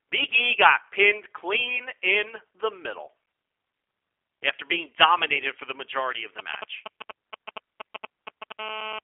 Big E got pinned clean in the middle after being dominated for the majority of the match